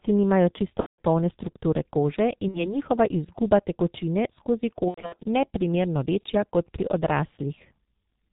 nimajo čisto popolne strukture kože njihova izguba tekočine skozi kožo neprimerno večja kot pri odraslih.